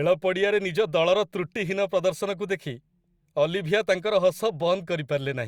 ଖେଳ ପଡ଼ିଆରେ ନିଜ ଦଳର ତ୍ରୁଟିହୀନ ପ୍ରଦର୍ଶନକୁ ଦେଖି ଅଲିଭିଆ ତାଙ୍କର ହସ ବନ୍ଦ କରିପାରିଲେ